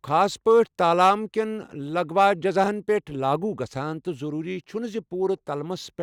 خاص پٲٹھۍ تالام کٮ۪ن لغو اجزاہَن پٮ۪ٹھ لاگوٗ گژھَان تہٕ ضروٗری چھُنہٕ زِ پوٗرٕ تلمَس